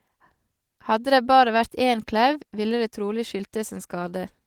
Hadde det bare vært én klauv, ville det trolig skyldtes en skade.